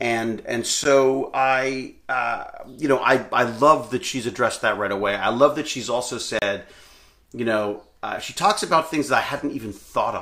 and and so I, uh, you know, I I love that she's addressed that right away. I love that she's also said, you know, uh, she talks about things that I hadn't even thought